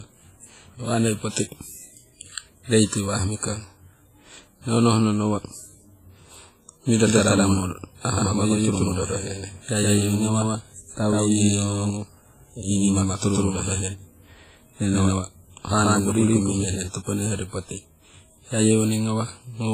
nawa' noi poti leiti wah mikong nonohno nawa' miroo taramoro ahmaku yii turumorohe nong hiya yewoning yii ngawah tau yii noi ngogu inimaku turumorohe nong, tiki nawa' hannuku riku mihenong toponing hoyori poti hiya yewoning ngawah